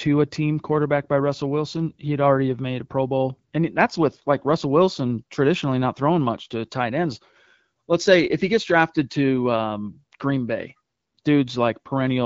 to a team quarterback by Russell Wilson, he'd already have made a Pro Bowl. And that's with like Russell Wilson traditionally not throwing much to tight ends. Let's say if he gets drafted to um, Green Bay, dude's like perennial